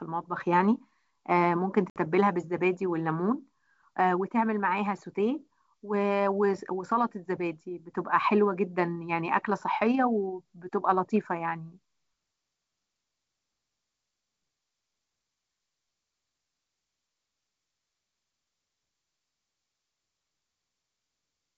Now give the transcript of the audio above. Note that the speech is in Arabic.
المطبخ يعني آه، ممكن تتبلها بالزبادي والليمون آه، وتعمل معاها سوتيه و- و- وسلطة زبادي بتبقى حلوة جدا يعني أكلة صحية وبتبقى لطيفة يعني